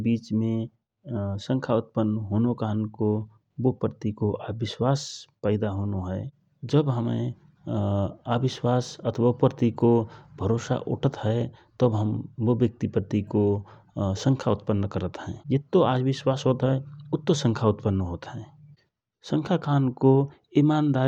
विचमे शंखा उत्पन्न होनो कहनसे बो प्रतिको अविश्वास पैदा होना हए । जब हमय अविश्वास अथवा वो प्रतिको भरोसा उठत हए तव हम बो ब्यक्ति प्रतिको शंखा उत्पन्न करत हए । जित्तो आविश्वास हए उत्तो शंखा उत्पन्न होत हए । शंखा खानको इमान्दरीता